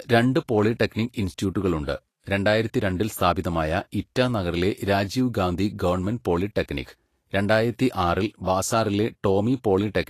രണ്ട് പോളിടെക്നിക് ഇൻസ്റ്റിറ്റ്യൂട്ടുകളുണ്ട്. രണ്ടായിരത്തി രണ്ടിൽ സ്ഥാപിതമായ ഇറ്റാനഗറിലെ രാജീവ് ഗാന്ധി ഗവൺമെന്റ് പോളിടെക്നിക്, രണ്ടായിരത്തിയാറിൽ ബാസാറിലെ ടോമി പോളിടെക്നിക്